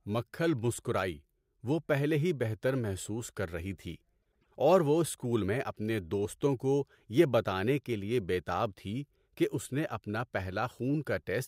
مکھل مسکرائی، وہ پہلے ہی بہتر محسوس کر رہی تھی اور وہ اسکول میں اپنے دوستوں کو یہ بتانے کے لیے بے تاب تھی کہ اس نے اپنا پہلا خون کا ٹیسٹ